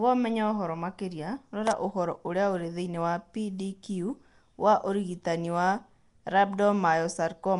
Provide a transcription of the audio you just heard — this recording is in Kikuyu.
ũmenye ũhoro makĩria, rora ũhoro ũrĩa ũrĩ thĩinĩ wa PDQ wa ũrigitani wa rhabdomyosarcoma